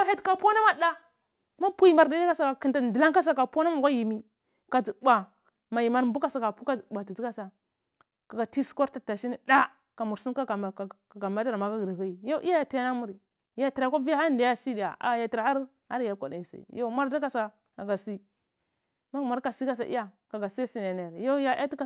hyati ka pwi alamur yiminari dai da kasa gu kitssi ɗunlan teasa magu pwalamu atewa yimi ka ɗzi pw ana yimir ta mbuni ka ɗzi buta bwa kaga sukwar tatashai ni na kanur sum kaka madarma kamur nzir muri yo iya nti alamuri ya tara akwa vi ahani diya yatasi yo muardza kada kaga sti magu muar katsi wai kaga yabi sini yo yati iya kat